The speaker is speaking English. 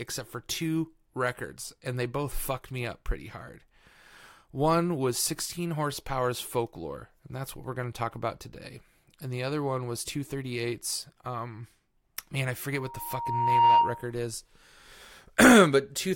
except for two records, and they both fucked me up pretty hard. One was 16 horsepower's folklore, and that's what we're going to talk about today. And the other one was 238's. Um, man, I forget what the fucking name of that record is. but